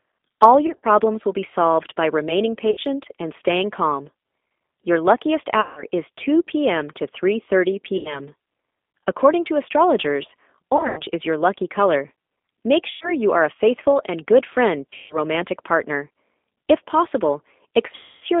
All your problems will be solved by remaining patient and staying calm. Your luckiest hour is 2 p.m. to 3:30 p.m. According to astrologers, orange is your lucky color. Make you are a faithful and good friend to your romantic partner. If possible, express your